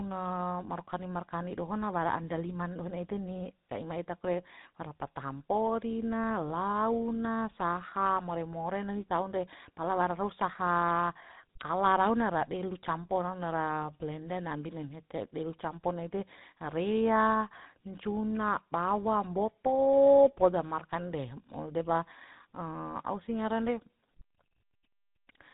tauna markani markani doho na wara andalima dohon ede ni ka ima edak re wara pataha mpori na lau na saha more more nani taun re pala wara rau saha kala rauna ra delu campo na na ra blende na ambin delu campon ede rea ncuna bawa mboto poda markan de ede pa ausih ngaran re